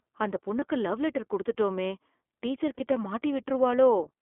அந்தப் பொண்ணுக்கு love letter கொடுத்துட்டோமே டீச்சர்கிட்ட மாட்டி விட்டுருவாளோ.